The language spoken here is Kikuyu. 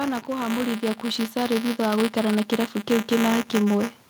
kũhamũrithia kũshi Sarĩ thutha wa gũikara na kĩrabu kĩu kĩmera kĩmwe.